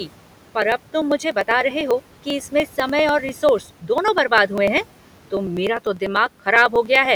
पर अब तुम मुझे बता रहे हो कि इसमें समय और रिसोर्स दोनों बर्बाद हुए हैं, तो मेरा तो दिमाग खराब हो गया